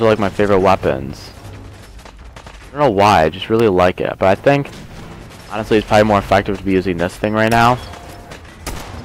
are like my favorite weapons. I don't know why, I just really like it. But I think, honestly, it's probably more effective to be using this thing right now.